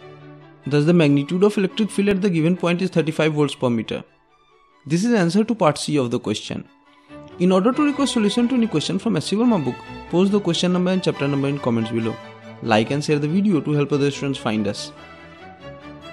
Thus the magnitude of electric field at the given point is 35 volts per meter. This is answer to part C of the question. In order to request solution to any question from H. C. Verma book, post the question number and chapter number in comments below. Like and share the video to help other students find us.